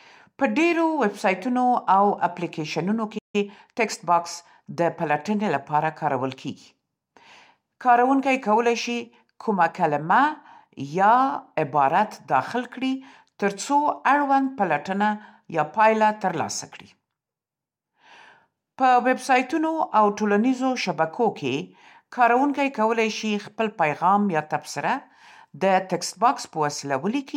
په ډېرو ویب‌سایټونو او اپلیکیشنونو کې، تکست‌باکس د پلټنې لپاره کارول کیږي. کاروونکی کولی شي کومه کلمه یا عبارت داخل کړي تر څو اړوند پلټنه یا پایله ترلاسه کړي. په ویب‌سایټونو او ټولنیزو شبکو کې، کاروونکی کولی شي خپل پیغام یا تبصره د تکست‌باکس په وسیله ولیکي